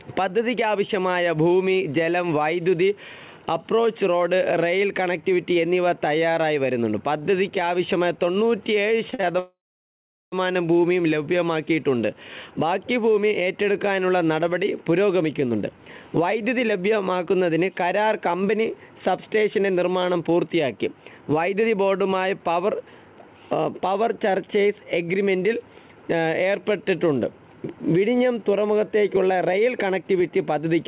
പദ്ധതിക്കാവശ്യമായ ഭൂമി ജലം വൈദ്യുതി അപ്രോച്ച് റോഡ് റെയിൽ കണക്ടിവിറ്റി എന്നിവ തയ്യാറായി വരുന്നുണ്ട് പദ്ധതിക്ക് ആവശ്യമായ തൊണ്ണൂറ്റിയേഴ് ശതമാനം ഭൂമിയും ലഭ്യമാക്കിയിട്ടുണ്ട് ബാക്കി ഭൂമി ഏറ്റെടുക്കാനുള്ള നടപടി പുരോഗമിക്കുന്നുണ്ട് വൈദ്യുതി ലഭ്യമാക്കുന്നതിന് കരാർ കമ്പനി സബ്സ്റ്റേഷൻ്റെ നിർമ്മാണം പൂർത്തിയാക്കി വൈദ്യുതി ബോർഡുമായി പവർ പവർ ചർച്ചേസ് എഗ്രിമെൻറ്റിൽ ഏർപ്പെട്ടിട്ടുണ്ട് വിഴിഞ്ഞം തുറമുഖത്തേക്കുള്ള റെയിൽ കണക്ടിവിറ്റി പദ്ധതിക്കും